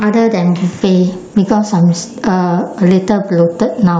other than cafe because I'm s~ uh a little bloated now